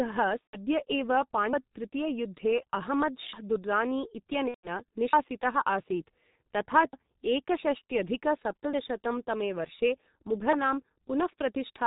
सद्य एव पाणिपत् तृतीययुद्धे अहमद् शाह् दुर्रानी इत्यनेन निष्कासितः आसीत्, तथा एकषष्ट्यधिक सप्तदशशतं तमे वर्षे मुघलानां पुनःप्रतिष्ठापनं